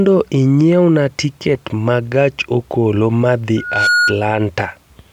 inyiewna tiket ma gach okolomadhi atlanta